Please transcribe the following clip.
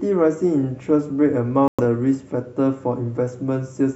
rising interest rate among the risk factor for investment sales